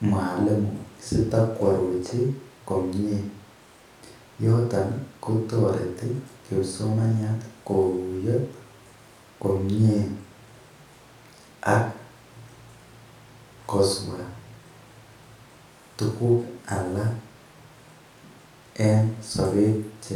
mwalimu sitakwarorchi komnye, yoton kotoreti kipsomaniat kokuiyo komnye ak koswa tukuk alak en sobet